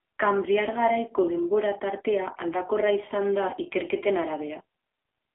Kanbriar garaiko denbora tartea aldakorra izan da ikerketen arabera.